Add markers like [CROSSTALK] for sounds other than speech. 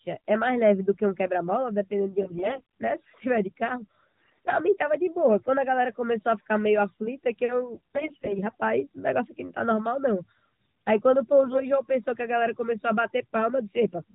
é mais leve do que um quebra-mola, dependendo de onde é, né? [LAUGHS] Se tiver de carro, pra mim tava de boa. Quando a galera começou a ficar meio aflita, que eu pensei, rapaz, o negócio aqui não tá normal, não. Aí quando pousou e João pensou que a galera começou a bater palma, eu disse, epa,